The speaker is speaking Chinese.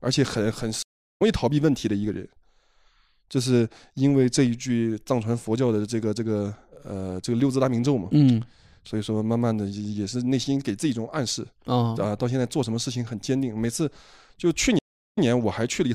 而且很很很容易逃避问题的一个人，就是因为这一句藏传佛教的这个这个呃这个六字大明咒嘛，嗯，所以说慢慢的也是内心给自己一种暗示，啊，啊，到现在做什么事情很坚定。每次就去年我还去了一